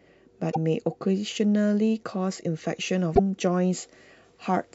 but may occasionally cause infections of skin joints heart